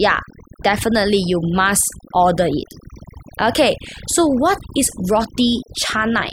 yeah, definitely you must order it. Okay, so what is roti canai?